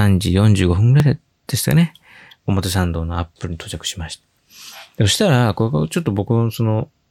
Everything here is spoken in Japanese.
3時45分ぐらいでしたね。表参道のアップルに到着しました。そしたら、ここちょっと僕のその、